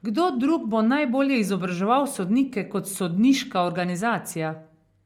Kdo drug bo najbolje izobraževal sodnike kot sodniška organizacija?